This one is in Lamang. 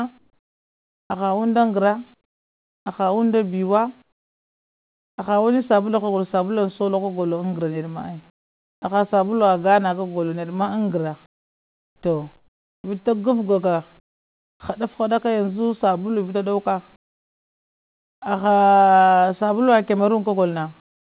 aha unda ngara, aha unda ɓiwa, aha wani sabulu ghogho sabulun solo kagolo angra zirini ma ai haha sabulua ghana kagolo nidema angara toh, vita guff gaka hadaff haɗaka, yanzu sabulu vita ɗauka, aha sabulula cameroon kagolona,